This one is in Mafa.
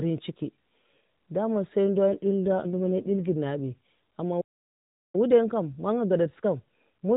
nfarin chiki daman ndo ndèl ndo, nod ndèl ngèd kabai aman wudhain'nga kam man nga gadat s'kam